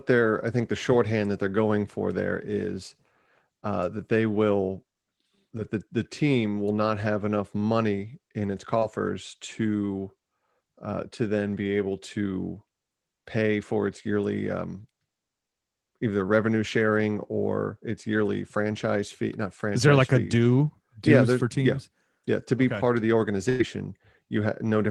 they're I think the shorthand that they're going for there is uh, that they will that the, the team will not have enough money in its coffers to uh, to then be able to pay for its yearly um, either revenue sharing or its yearly franchise fee. Not franchise. Is there like fee. a due? Yeah, for teams. Yeah, yeah to be okay. part of the organization, you have no